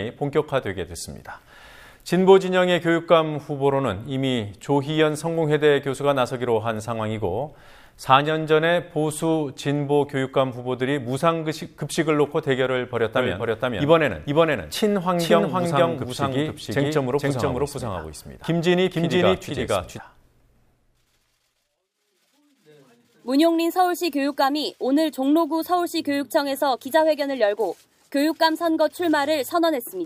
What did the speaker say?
본격화되게 됐습니다. 진보 진영의 교육감 후보로는 이미 조희연 성공회대 교수가 나서기로 한 상황이고 4년 전에 보수 진보 교육감 후보들이 무상급식을 놓고 대결을 벌였다면 이번에는 친환경 무상급식이 쟁점으로 부상하고 있습니다. 김진희 PD가 취재했습니다. 문용린 서울시 교육감이 오늘 종로구 서울시 교육청에서 기자회견을 열고 교육감 선거 출마를 선언했습니다.